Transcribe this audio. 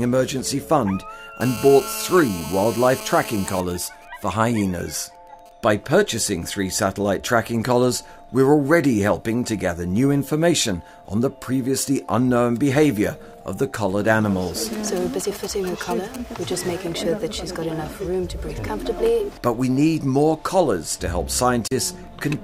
emergency fund and bought three wildlife tracking collars for hyenas. By purchasing three satellite tracking collars, we're already helping to gather new information on the previously unknown behaviour of the collared animals. So we're busy fitting her collar, we're just making sure that she's got enough room to breathe comfortably. But we need more collars to help scientists